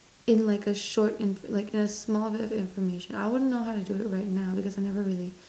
in like a short in like a small bit of information I wouldn't know how to do it right now because I never really